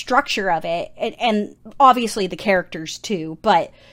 structure of it and, and obviously the characters too, but